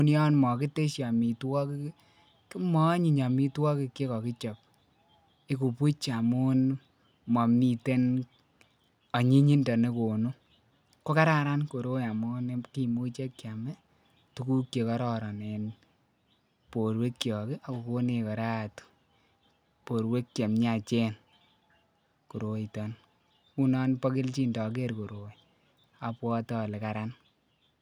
yoon mogitesyii omitwogiik iih komoonyiny omitwogiik chegogichob, igubuch omuun momiteen onyinyindo negonuu kogararan koroii amuun kimuche kyaam iih tuguk chegororon en borweek chook iih ak kogoneech koraa aat borweek chemyachen koroi iiton ngunon bokelchin ndogeer koroi oobwote olee karaan.